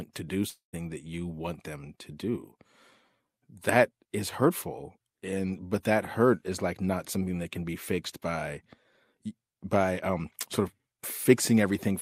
to do something that you want them to do. That is hurtful and but that hurt is like not something that can be fixed by by um sort of fixing everything